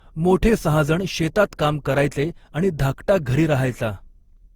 मोठे सहाजण शेतात काम करायचे आणि धाकटा घरी रहायचा.